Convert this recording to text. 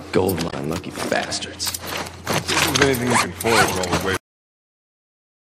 gold lucky bastards. See if there's anything you can forage while we wait